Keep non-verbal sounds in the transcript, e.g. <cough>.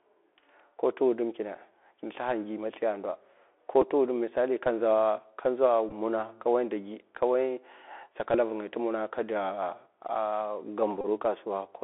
ko twudum kina, kina zlaha ƙina gi mazlia andoa <unintelligible> kawai tsakala vungai n'muna ka dei a <hesitation> gambo ru kasuwa ka